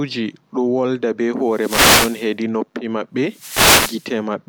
ɗo wolda ɓe hoore maɓɓe on hedi noppi maɓɓe, giite maɓɓe,